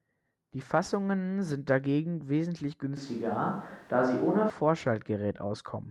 Die Fassungen sind dagegen wesentlich günstiger, da sie ohne Vorschaltgerät auskommen.